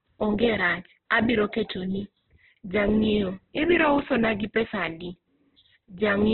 onge rach abiro ketoni Jangiewo: Ibiro usona gi pesa adi,